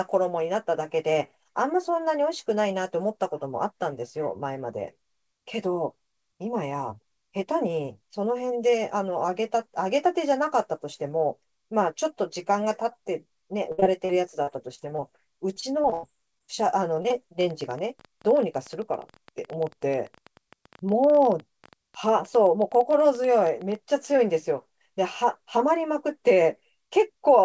衣になっただけで、あんまそんなに美味しくないなって思ったこともあったんですよ、前まで。けど、今や、下手にその辺で、あの、揚げた、揚げたてじゃなかったとしても、まあちょっと時間が経ってね、売られてるやつだったとしても、うちのしゃ、あのね、レンジがね、どうにかするからって思って、もう、は、そう、もう心強い。めっちゃ強いんですよ。で、は、はまりまくって、結構、